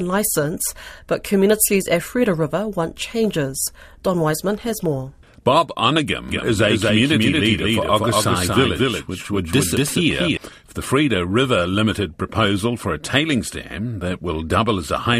license, but communities at Frieda River want changes. Don Wiseman has more. Bob Onigam is a community leader for Ogasai Village, which would disappear if the Frieda River Limited proposal for a tailings dam that will double as a